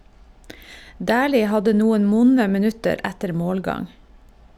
Dæhlie hadde noen vonde minutter etter målgang.